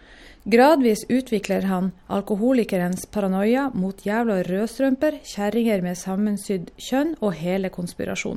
Gradvis utvikler han alkoholikerens paranoia, mot jævla rødstrømper, kjerringer med sammensydd kjønn og hele konspirasjonen.